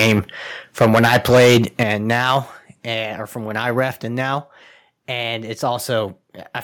game from when I played and now, and, eh, or from when I refed and now. And it's also, I